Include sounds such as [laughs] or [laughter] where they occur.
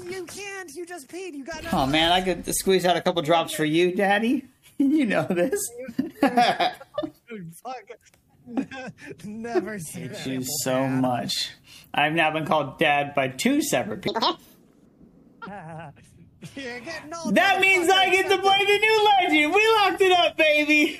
you can't. You just peed. You got. Oh man, I could squeeze out a couple drops for you, Daddy. [laughs] you know this fuck Never seen Thank you so dad. much. I've now been called dad by two separate people here. [laughs] that means I get to play the new legend. We locked it up, baby. The